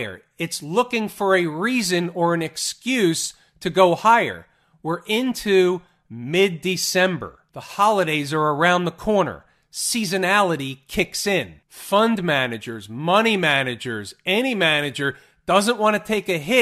It's looking for a reason or an excuse to go higher. We're into mid December. The holidays are around the corner. Seasonality kicks in. Fund managers, money managers, any manager doesn't want to take a hit